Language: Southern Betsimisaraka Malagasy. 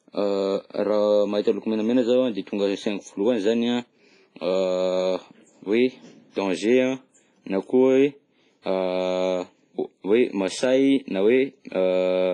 Raha mahita loko menamena zaho de tonga ansainako voalohany zany an, hoe danger an, na koa hoe hoe mahasahy na hoe